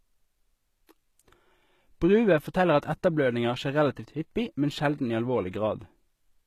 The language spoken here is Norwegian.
Bruwe forteller at etterblødninger skjer relativt hyppig, men sjelden i alvorlig grad.